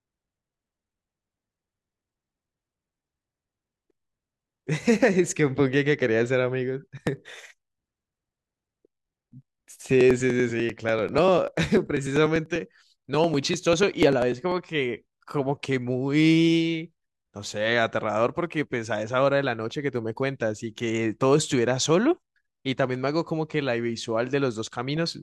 Es que un poquito que quería ser amigos. Sí, sí, sí, sí, claro. No, precisamente, no, muy chistoso y a la vez como que, como que muy, no sé, aterrador porque pues a esa hora de la noche que tú me cuentas y que todo estuviera solo y también me hago como que la visual de los dos caminos.